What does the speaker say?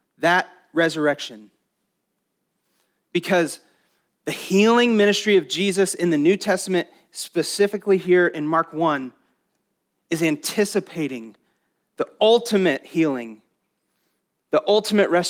that resurrection. Because the healing ministry of Jesus in the New Testament, specifically here in Mark 1, is anticipating the ultimate healing the ultimate